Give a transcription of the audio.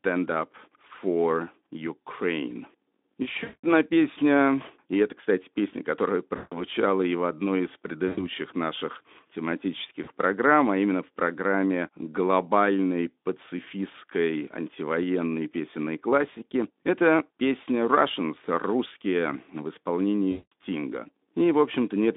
Stand Up for Ukraine. Еще одна песня и это, кстати, песня, которая прозвучала и в одной из предыдущих наших тематических программ, а именно в программе глобальной пацифистской антивоенной песенной классики. Это песня «Russians» — «Русские» в исполнении Стинга. И, в общем-то, нет